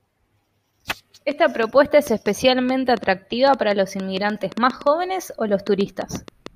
Esta propuesta es especialmente atractiva para los inmigrantes más jóvenes o los turistas.